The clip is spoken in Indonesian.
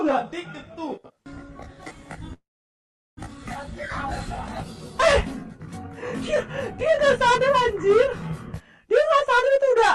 I'm gak? addicted Eh, dia, dia gak sadar anjir Dia gak sadar itu udah